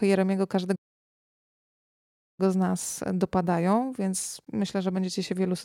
Jeremiego każdego z nas dopadają, więc myślę, że będziecie się w wielu